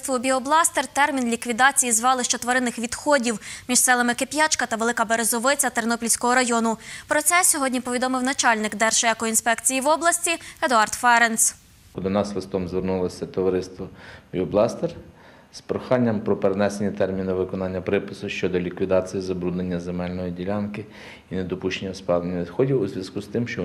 Біобластер термін ліквідації звалища тваринних відходів між селами Кип'ячка та Велика Березовиця Тернопільського району. Про це сьогодні повідомив начальник Держекоінспекції в області Едуард Ференц. До нас листом звернулося товариство Біобластер з проханням про перенесення терміну виконання припису щодо ліквідації забруднення земельної ділянки і недопущення спалення відходів у зв'язку з тим, що